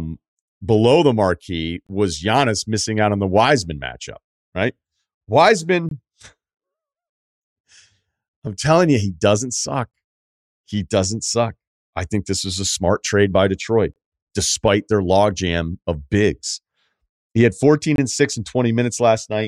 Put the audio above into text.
below the marquee was Giannis missing out on the Wiseman matchup, right? Wiseman, I'm telling you, he doesn't suck he doesn't suck. I think this is a smart trade by Detroit, despite their logjam of bigs. He had 14 and 6 in 20 minutes last night.